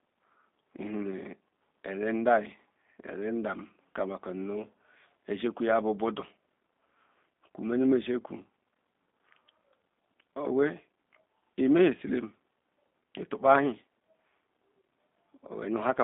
ihre nu ele ndam nu elem ndam kamokuezi okwu ya bubuda kwumem eziokwu owey eme hezelem itukpaihie nu nha kem